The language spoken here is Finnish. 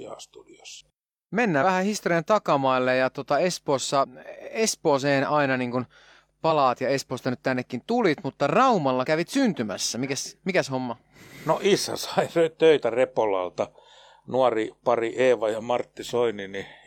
A-studiossa. Mennään vähän historian takamaille ja tuota Espoossa, Espooseen aina niin kuin palaat ja Espoosta nyt tännekin tulit, mutta Raumalla kävit syntymässä. Mikäs, mikäs homma? No isä sai töitä Repolalta – nuori pari Eeva ja Martti Soini, niin